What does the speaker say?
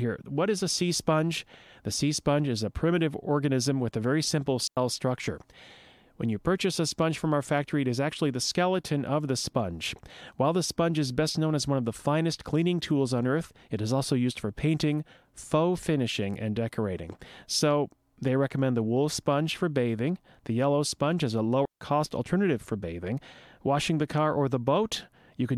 here. What is a sea sponge? The sea sponge is a primitive organism with a very simple cell structure. When you purchase a sponge from our factory, it is actually the skeleton of the sponge. While the sponge is best known as one of the finest cleaning tools on earth, it is also used for painting, faux finishing, and decorating. So, they recommend the wool sponge for bathing. The yellow sponge is a lower cost alternative for bathing. Washing the car or the boat you can